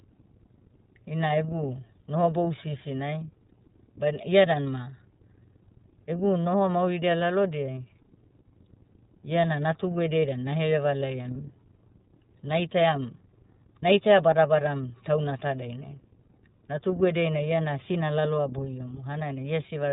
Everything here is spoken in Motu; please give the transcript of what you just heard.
ina egu, nohobou sisinai. Badina ia dan ma, egu noho mauridia lalodiai, iana natugu ediai dan nahereva laiamu. Naitaiam- naitaia badabadam, tauna ta dainai. Natugu ediai na iana asi nalaloa boiomu hanainai ia sivaraina